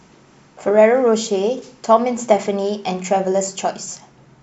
Ferrero Rocher Tom and Stephanie and Traveler's Choice